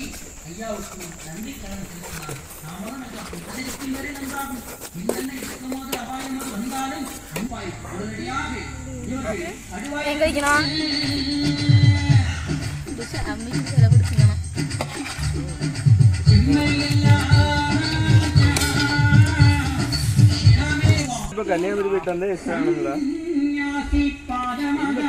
எங்க வைக்கணும் அம்மிக்கு செலவு கொடுத்துக்கணும் கன்னியாகுமரி போயிட்டு வந்தா ఇస్తాను